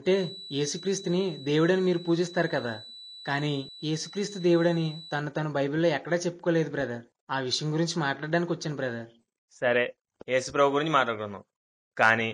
అంటే యేసుక్రీస్తుని దేవుడని మీరు పూజిస్తారు కదా కానీ యేసుక్రీస్తు దేవుడని తను తను బైబిల్లో ఎక్కడా చెప్పుకోలేదు బ్రదర్ ఆ విషయం గురించి మాట్లాడడానికి వచ్చాను బ్రదర్ సరే యేసుప్రభు గురించి మాట్లాడుకుందాం కానీ